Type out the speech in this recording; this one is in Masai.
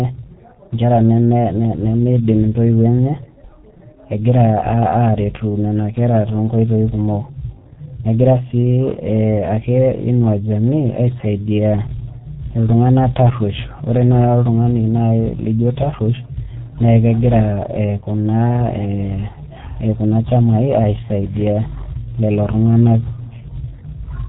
nemieidim intoio enye egira aretu nena kera tonkoitoi kumok. Egira sii ake Inua Jamii aisaidia iltung'ana taruosho. Ore oltung'ani naji laijo taruosho naa kegiraa kuna chamai aisaidia lelo tung'ana.